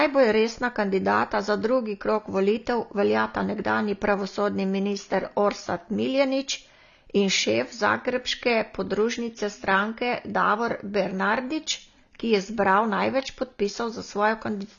najbolj resna kandidata za drugi krog volitev veljata nekdanji pravosodni minister Orsat Miljenić in šef zagrebške podružnice stranke Davor Bernardić, ki je zbral največ podpisov za svojo